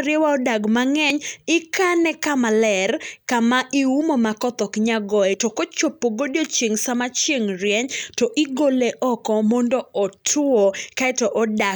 mariwa odag mang'eny, ikane kama ler, kama iuomo ma koth ok nyal goye, to ka ochopo godieching' sama chieng' rieny, to igole oko mondo otwo, kaeto odak